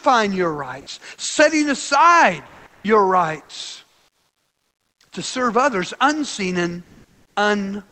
your rights, setting aside your rights to serve others unseen and